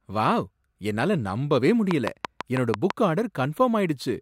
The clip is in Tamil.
வாவ்! என்னால நம்பவே முடியல! என்னோட புக் ஆர்டர் கன்ஃபர்ம் ஆயிடுச்சு.